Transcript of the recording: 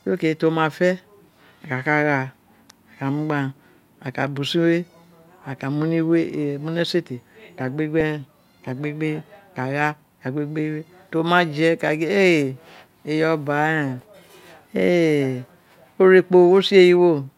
uwere okay to ma fe aka ka gha aka mu gbe aghan, aka bu usin we, aka mu ni esefe aka gbe gbe eyiwe aka gha aka gbe gbe eyiwe, to ma je to ma je ka gin e eyi oba ren e ore kporo wo se eyi oba ren